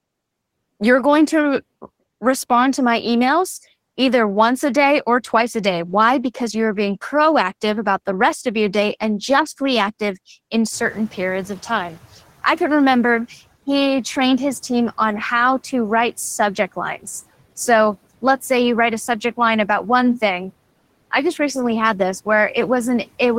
You're going to respond to my emails either once a day or twice a day. Why? Because you're being proactive about the rest of your day and just reactive in certain periods of time. I can remember he trained his team on how to write subject lines. So let's say you write a subject line about one thing. I just recently had this where it was an it